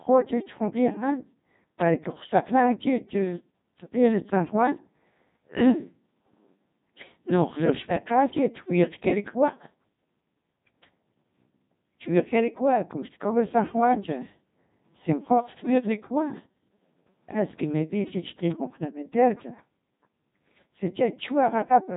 jooch' chi' chu jun q'iij antes, para que kuj saqra'n chi' chu ri q'iij rech san juaan, no'j ri xq'eqaal chi' kwiiqken ri k'wa', xtwiiqken ri k'wa' kun xtok'oy ri san juuaan cha' si mjoo'q xtwiiq ri k'wa' eke exmeb'iil chi' jun jnoob' enteercha' sicha' chwa'q aq'aab'